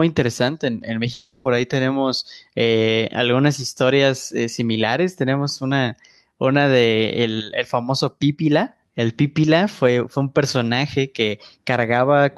interesante. En, en México por ahí tenemos eh, algunas historias eh, similares. Tenemos una, una de el, el famoso Pípila. El Pípila fue, fue un personaje que cargaba